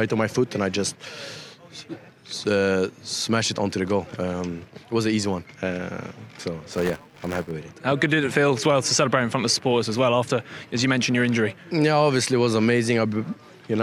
right on my foot, and I just uh, smashed it onto the goal. Um, it was an easy one, uh, so so yeah. I'm happy with it. How good did it feel as well to celebrate in front of the supporters as well after, as you mentioned, your injury? Yeah, obviously it was amazing. I, you